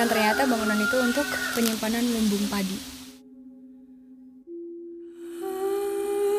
ternyata bangunan itu untuk penyimpanan lumbung padi.